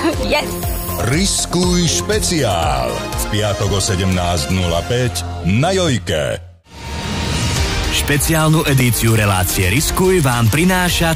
Yes! Riskuj špeciál v piatok o 17.05 na Jojke. Špeciálnu edíciu relácie Riskuj vám prináša